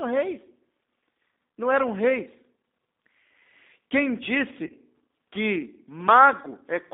reis? Não eram reis, quem disse que mago é